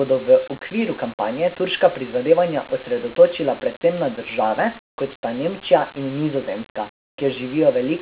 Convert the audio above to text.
bodo v okviru kampanje turška prizadevanja osredotočila predvsem na države, kot sta Nemčija in Nizozemska, kjer živijo velike